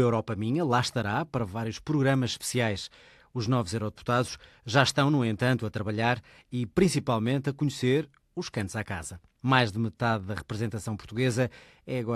Europa Minha lá estará para vários programas especiais. Os novos eurodeputados já estão, no entanto, a trabalhar e principalmente a conhecer os cantos à casa. Mais de metade da representação portuguesa é agora